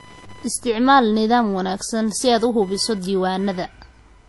Isticmaal nidaam wanaagsan si aad u habayso diiwaannada.